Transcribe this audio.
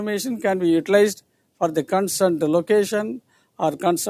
information can be utilized for the concerned location or concerned